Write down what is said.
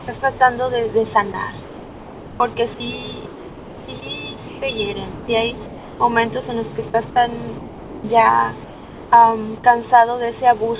estás tratando de, sanar. Porque sí, sí, sí te hieren, si hay momentos en los que estás tan ya cansado de ese abuso